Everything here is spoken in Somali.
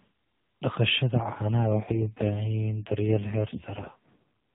Dhaqashada caanaha waxay u baahan tahay daryeel heer sare ah.